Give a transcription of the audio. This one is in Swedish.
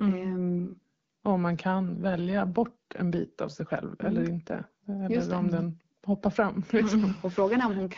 Mm. Eh, om man kan välja bort en bit av sig själv eller mm. inte. Eller om den hoppa fram. Liksom. Och frågan är om hon